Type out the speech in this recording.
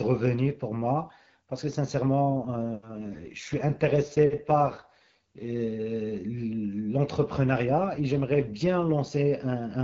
revenus pour moi, parce que sincèrement, euh, je suis intéressé par euh, l'entrepreneuriat et j'aimerais bien lancer un, un